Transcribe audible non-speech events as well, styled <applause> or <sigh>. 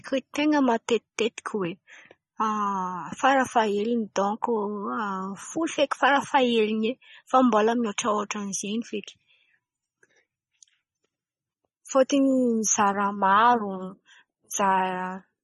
araiky ten̈a matetitetiky oe. Farafahelin̈y donko folo feky farafahelin̈y fa mbola mihôtrahôtran'izen̈y feky fôtony mizaha raha maro <noise>